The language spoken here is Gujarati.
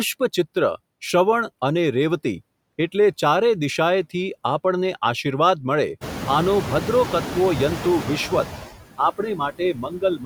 પુષ્પચિત્ર, શ્રવણ અને રેવતી એટલે ચારે દિશાએથી, આપણને આશીર્વાદ મળે આનો ભદ્રોકતવો યન્તુ વિશ્વત આપણે માટે મંગલમયી